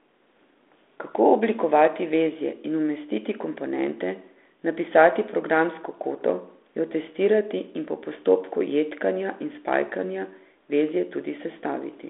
Kako oblikovati vezje in umestiti komponente, napisati programsko kodo, jo testirati in po postopku jedkanja in spajkanja vezje tudi sestaviti.